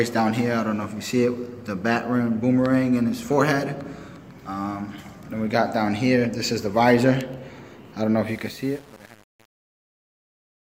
down here. I don't know if you see it, the Batman boomerang in his forehead. Um, then we got down here, this is the visor. I don't know if you can see it, but it has Batman's face on it